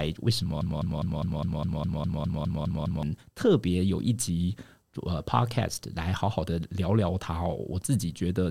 为什么们特别有一集呃 podcast 来好好的聊聊他哦。我自己觉得，